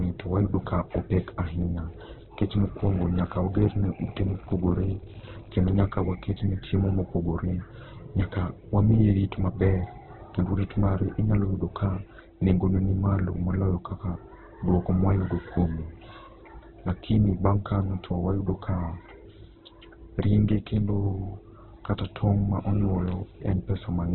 to wayudo ka opek ahinya. Kech mokwongo nyaka wagerne ute mopogore, kendo nyaka waketne chiemo mopogore. Nyaka wamiye rit maber, kendo rit mare inyalo yudo ka nengo ne nimalo moloyo kaka dwoko mwayudo kuomgi. Lakini bang' kanyo to wayudo ka ringe kendo kata tong' ma onyuolo en pesa mang'eny